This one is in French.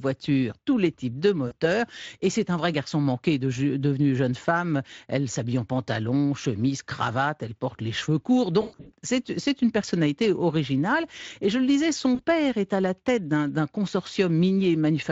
voitures, tous les types de moteurs. Et c'est un vrai garçon manqué, de, jeune femme. Elle s'habille en pantalon, chemise, cravate, elle porte les cheveux courts. Donc, c'est une personnalité originale. Et je le disais, son père est à la tête d'un consortium minier